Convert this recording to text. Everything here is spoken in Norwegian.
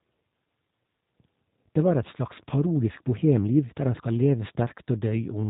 Det var eit slags parodisk bohemliv der ein skal leve sterkt og døy